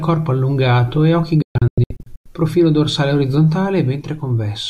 corpo allungato e occhi grandi, profilo dorsale orizzontale e ventre convesso.